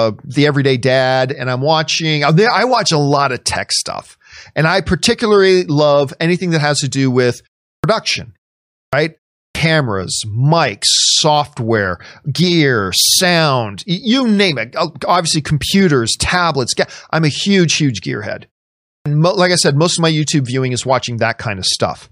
the Everyday Dad, and I'm watching. Uh, I watch a lot of tech stuff, and I particularly love anything that has to do with production, right? cameras, mics, software, gear, sound, you name it. Oh, obviously, computers, tablets. I'm a huge, huge gearhead. And mo- like I said, most of my YouTube viewing is watching that kind of stuff.